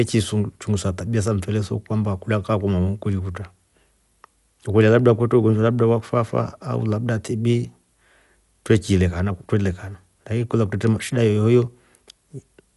ngeshii chungusa tabia sa mfele so kwamba kulya kaa kwamao kuli kutra. ukakolya labda kwetre ugonjwa labda wakifafa au labda tb twechilekana. twelekana lakini ukakolya kwetre shida yooyo